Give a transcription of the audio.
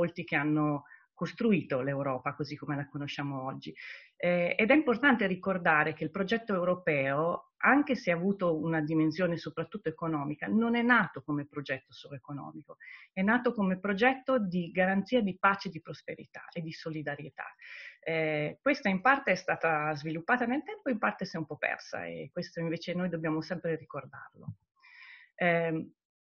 volti che hanno costruito l'Europa così come la conosciamo oggi. Eh, ed è importante ricordare che il progetto europeo anche se ha avuto una dimensione soprattutto economica, non è nato come progetto solo economico, è nato come progetto di garanzia di pace, di prosperità e di solidarietà. Eh, questa in parte è stata sviluppata nel tempo, in parte si è un po' persa e questo invece noi dobbiamo sempre ricordarlo. Eh,